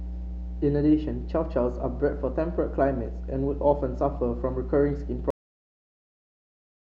in addition Chow Chows are bred for temperate climates and would often suffer from recurring skin